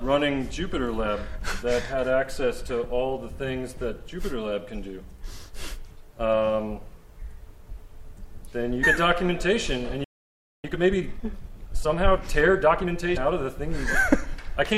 running Jupyter Lab that had access to all the things that Jupyter Lab can do? Um, then you at documentation and you could maybe somehow tear documentation out of the thing. You, I can't